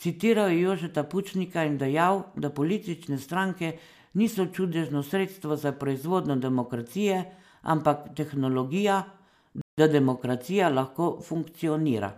Citiral je Jožeta Pučnika in dejal, da politične stranke niso čudežno sredstvo za proizvodnjo demokracije, ampak tehnologija, da demokracija lahko funkcionira.